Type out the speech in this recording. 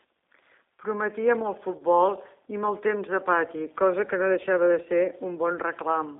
Prometia molt futbol i molt temps de pati, cosa que no deixava de ser un bon reclam.